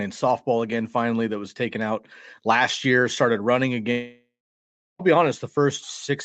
softball again finally, that was taken out last year, started running again. be honest, the first six,